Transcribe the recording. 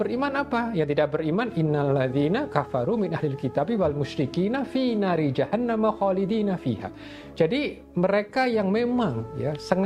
beriman apa? Yang tidak beriman innalladzina kafaru min ahlil kitabi wal musyrikina fi nari jahannam khalidina fiha. Jadi mereka yang memang ya